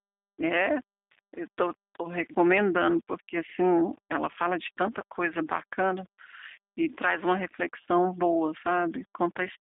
É, eu tô, tô recomendando, porque assim, ela fala de tanta coisa bacana e traz uma reflexão boa, sabe? Conta a